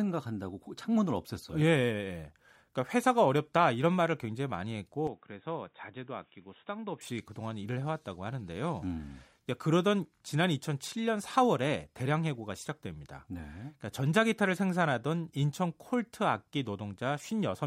생각한다고 창문을 없앴어요. 예. 예, 예. 그러니까 회사가 어렵다 이런 말을 굉장히 많이 했고 그래서 자제도 아끼고 수당도 없이 그동안 일을 해왔다고 하는데요. 음. 그러던 지난 2007년 4월에 대량 해고가 시작됩니다. 네. 그러니까 전자기타를 생산하던 인천 콜트 악기 노동자 56명을